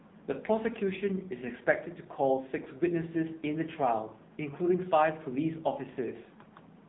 the prosecution is expected to call six witnesses in the trial including five police officers